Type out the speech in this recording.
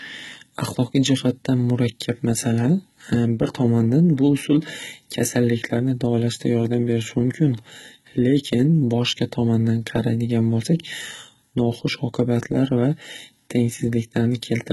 ahloqiy jihatdan murakkab masala. Bir tomondan bu usul kasalliklarni davolashda yordam berishi mumkin. Lekin boshqa tomondan qaraydigan bo'lsak noxush oqibatlar va tengsizliklarni keltirib